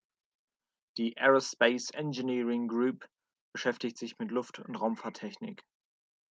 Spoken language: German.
Die Aerospace Engineering Group beschäftigt sich mit Luft- und Raumfahrttechnik.